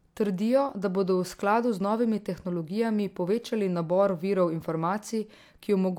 Trdijo, da bodo v skladu z novimi tehnologijami povečali nabor virov informacij, ki